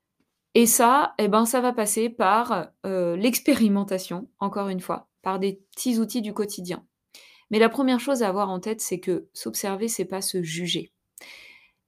Et ça, eh ben, ça va passer par euh, l'expérimentation, encore une fois, par des petits outils du quotidien. Mais la première chose à avoir en tête, c'est que s'observer, c'est pas se juger.